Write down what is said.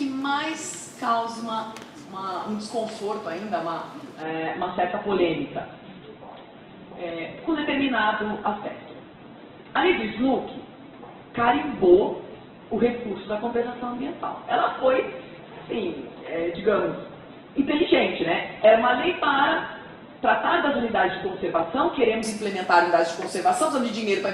mais causa uma, uma, um desconforto ainda, uma, é, uma certa polêmica, é, com determinado aspecto. A lei do SNUC carimbou o recurso da compensação ambiental. Ela foi, assim, é, digamos, inteligente, né? É uma lei para tratar das unidades de conservação, queremos implementar unidades de conservação, precisamos de dinheiro para